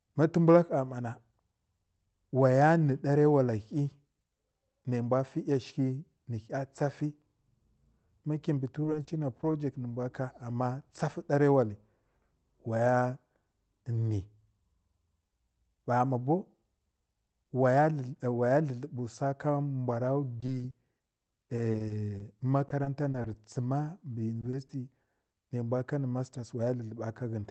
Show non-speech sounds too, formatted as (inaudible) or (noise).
wa ma təmbula gha mma na wa ya ni ɗarəwa ra ghə nə mbw fi yasəki nə ghə tsafi ma kimbi turənchi na project nə mbw ka ama tsufi ɗarəwa rə wa ni ba ma bow wa dləb dləba wsa ka mbw ra gwi (hesitation) makaranta na rə tsəma mbi university na mbw ka nə masters wa ya dləb dləba ghətən